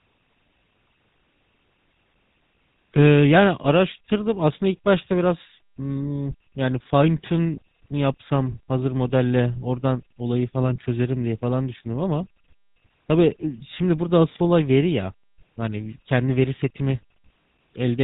Ee, yani araştırdım aslında ilk başta biraz hmm, yani fine tune mu yapsam hazır modelle oradan olayı falan çözerim diye falan düşündüm ama tabii e, şimdi burada asıl olay veri ya. Hani kendi veri setimi elde